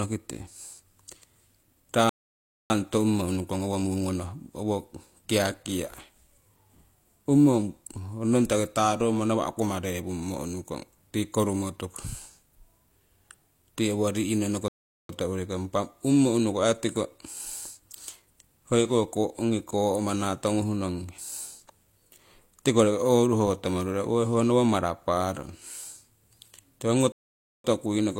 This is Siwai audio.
rangoto umumo unukong owo mungono owo kiakia, umumo ong noitakita tarommo nawa' kumaruewummo unukong tii korumo tuku tii owo ri'nono, impah umumo unuku hoiko koomana tonguhnongi tiko rokii ooruho tomorure honowo mara paarong tiki ongi koto kuinoko